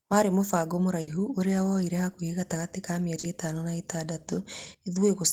Warĩ mufango mũraihu ũrĩa woire hakuhĩ gatagati ka mĩeri ĩtano na ĩtandatu ithũi